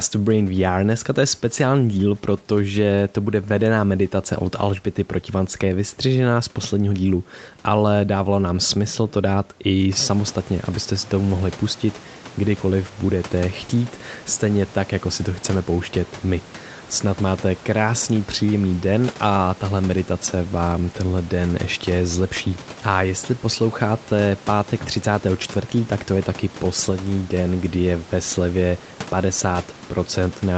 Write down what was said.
Brain VR. Dneska to je speciální díl, protože to bude vedená meditace od Alžbity Protivanské, vystřižená z posledního dílu, ale dávalo nám smysl to dát i samostatně, abyste si to mohli pustit, kdykoliv budete chtít, stejně tak, jako si to chceme pouštět my. Snad máte krásný, příjemný den a tahle meditace vám tenhle den ještě zlepší. A jestli posloucháte pátek 34., tak to je taky poslední den, kdy je ve slevě 50% náš